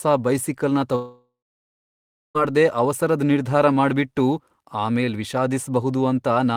ಬೈಸಿಕಲ್ನ ಮಾಡ್ದೆ ಅವಸರದ್ ನಿರ್ಧಾರ ಮಾಡ್ಬಿಟ್ಟು ಆಮೇಲ್ ವಿಷಾದಿಸ್ಬಹುದು ಅಂತ